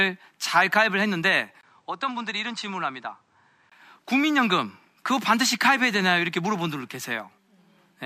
잘 가입을 했는데 어떤 분들이 이런 질문을 합니다. 국민연금, 그거 반드시 가입해야 되나요? 이렇게 물어본 분들 계세요.